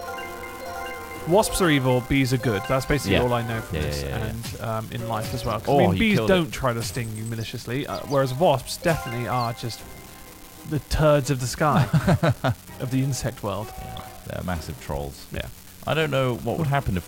Wasps are evil, bees are good. That's basically yeah. all I know from yeah, this yeah, and um, in life as well. Oh, I mean, bees don't it. try to sting you maliciously, uh, whereas wasps definitely are just the turds of the sky, of the insect world. Yeah, they're massive trolls. Yeah. I don't know what would happen if